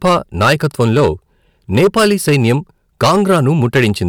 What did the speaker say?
నాయకత్వంలో నేపాలీ సైన్యం కాంగ్రాను ముట్టడించింది.